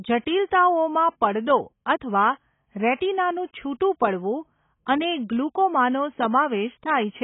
જટિલતાઓમાં પડદો અથવા રેટિનાનું છુટું પડવું અને ગ્લુકોમાનો સમાવેશ થાય